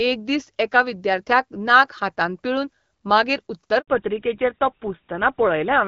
एक दीस एका विद्यार्थ्याक नाक हातान पिळून मागीर उत्तरपत्रिकेचेर तो पुसतना पळयलें हावें.